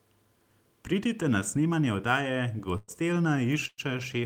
Pridite na snemanje oddaje Gostilna išče